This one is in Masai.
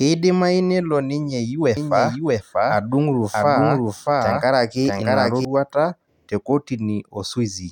Keidimayu nelo ninye uefa adung' rufaa tenkaraki inaroruata tekotini oswizi